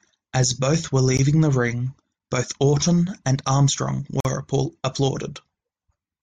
As both were leaving the ring, both Orton and Armstrong were applauded.